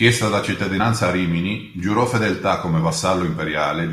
Chiesta la cittadinanza a Rimini, giurò fedeltà come vassallo imperiale di